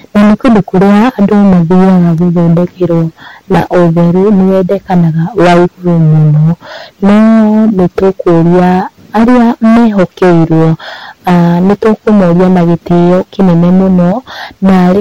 na nĩ kũndũ kũrĩa andũ mathiaga gũthondekerwo, na ũtherũ nĩ wendekanaga wa igũrũ mũno. No nĩ tũkũria arĩa mehokeirwo, nĩ tũkũmoria na gĩtĩo kĩnene mũno,